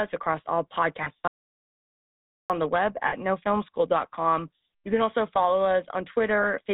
us across all podcast on the web at nofilmschool.com. You can also follow us on Twitter,